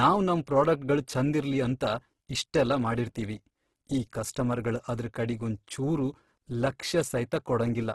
ನಾವ್ ನಮ್ ಪ್ರೋಡಕ್ಟ್ಗಳ್ ಛಂದಿರ್ಲಿ ಅಂತ ಇಷ್ಟೆಲ್ಲಾ ಮಾಡಿರ್ತೀವಿ, ಈ ಕಸ್ಟಮರ್ಗಳ್ ಅದ್ರ ಕಡಿಗ್ ಒಂಚೂರ್ ಲಕ್ಷ್ಯಸೈತ ಕೊಡಂಗಿಲ್ಲ.